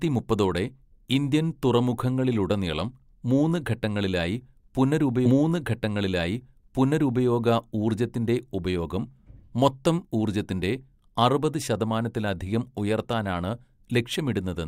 മുപ്പതോടെ ഇന്ത്യൻ തുറമുഖങ്ങളിലുടനീളം മൂന്ന് ഘട്ടങ്ങളിലായി പുനരുപയോഗ ഊർജ്ജത്തിന്റെ ഉപയോഗം മൊത്തം ഊർജ്ജത്തിന്റെ അറുപത് ശതമാനത്തിലധികം ഉയർത്താനാണ് ലക്ഷ്യമിടുന്നതെന്ന്